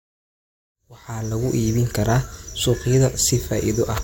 miraha waxaa lagu iibin karaa suuqyada si faa'iido ah.